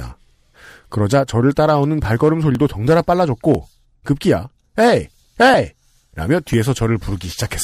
그러자 저를 따라오는 발걸음 소리도 덩달아 빨라졌고 급기야 에이 에이 라며 뒤에서 저를 부르기 시작했습니다.